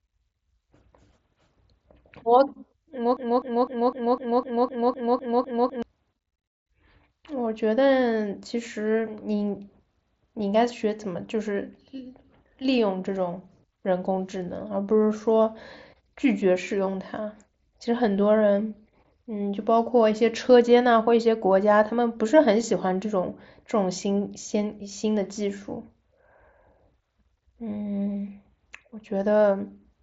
我我我觉得其实你你应该学怎么就是利用这种人工智能，而不是说拒绝使用它。其实很多人，嗯，就包括一些车间呐、或一些国家，他们不是很喜欢这种这种新先新的技术。嗯，我觉得